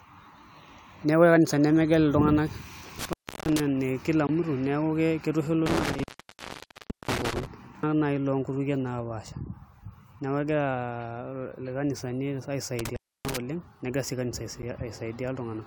naa ore kanisa nemegel iltung'anak, naa ene kila mtu neeku kitushulu iltung'anak naai loonkutukie naapasha, neeku egira irkanaisani aisaidia oleng' negira sii kanisa aisaidia iltung'anak.